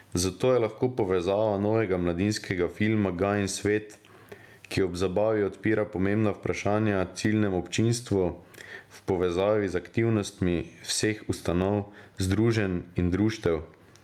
Zato je lahko povezava novega mladinskega filma Gajin svet, ki ob zabavi odpira pomembna vprašanja ciljnemu občinstvu, v povezavi z aktivnostmi vseh ustanov, združenj in društev,